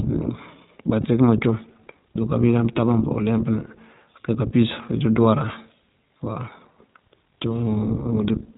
batëri këma acum këndunkee bí iyël pëntában pël kurëleempëna, kënká kampis kuncí dúuwaran. Cúun unk dí